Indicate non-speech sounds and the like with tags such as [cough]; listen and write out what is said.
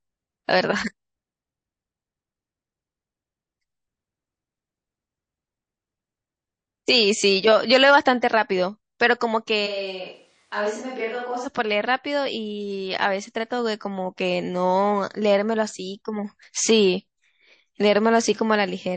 La verdad. [laughs] Sí, sí, yo, yo leo bastante rápido. Pero como que a veces me pierdo cosas por leer rápido y a veces trato de como que no leérmelo así como... Sí, leérmelo así como a la ligera.